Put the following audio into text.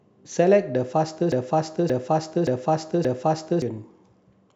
select the fastest Association